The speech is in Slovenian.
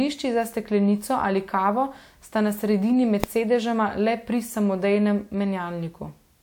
za steklenico ali kavo sta na sredini med sedežema le pri samodejnem menjalniku.